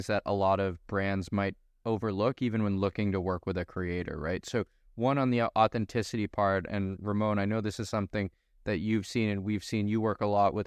that a lot of brands might overlook, even when looking to work with a creator, right? So, one on the authenticity part, and Ramon, I know this is something that you've seen and we've seen you work a lot with